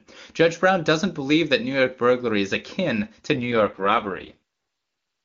Judge Brown doesn't believe that New York burglary is akin to New York robbery.